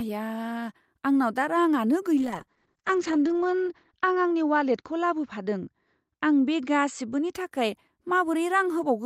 आया! आंनाव दा राङानो गैला, आं सानदोंमोन आं आंनि वालेटखौ लाबोफादों। आं बे गासिबोनि थाखाय माबोरै रां होबावगोन?